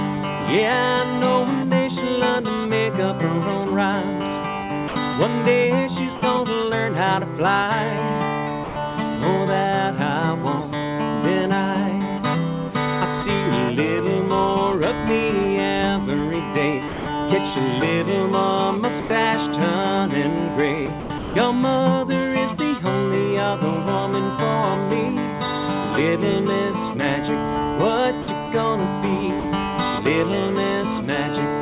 Yeah, I know she learned to make up her own rhymes. One day she's gonna learn how to fly. Oh, that I won't deny. I see a little more of me every day. Catch a little more mustache turning gray. Your mother is the only other woman for me. Little Miss Magic, what you gonna be? Little Miss